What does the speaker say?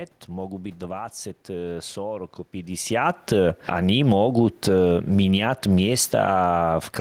mogu biti 20 40 50, a ni mogu e, minjati mjesta v